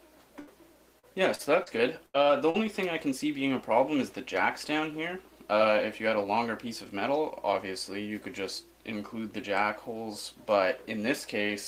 Yeah, so that's good. Uh, the only thing I can see being a problem is the jacks down here. Uh, if you had a longer piece of metal, obviously you could just include the jack holes, but in this case,